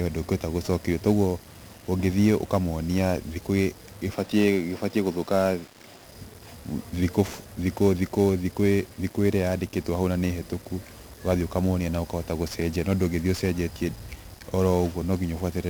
ĩo ndũngĩhota gũcenjia ũngĩthiĩ ũkamwonia gĩbatiĩ gũthũka thikũ ĩrĩa yandĩkĩtwo hau kana nĩ hũtũku ũgathiĩ ũkamwonia na ũgacenjia no ndũngĩthiĩ ũcenjetie oroũgwo nonginya ũbuatĩ